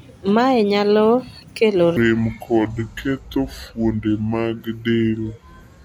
Mae nyalo kelo rem kod ketho fuonde mag del.